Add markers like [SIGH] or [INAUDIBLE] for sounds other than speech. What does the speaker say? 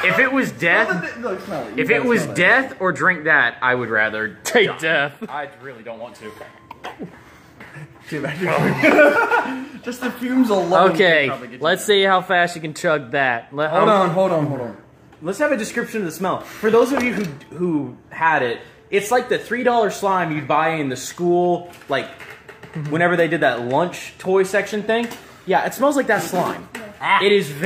it was death, Look, smell it. if it was death or drink that, I would rather take death. I really don't want to. [LAUGHS] [LAUGHS] Just the fumes alone. Okay, let's see how fast you can chug that. Let- Hold I'm- um, on, hold on, hold on. Let's have a description of the smell. For those of you who who had it, it's like the three dollar slime you'd buy in the school, like whenever they did that lunch toy section thing. Yeah, it smells like that slime. Ah. It is